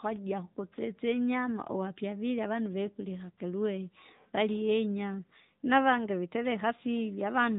kwaji jukutsitsinyama uwapyavile avanu vukulya hakilwenyi. Valihenyama, navange vuitereka sivya avanu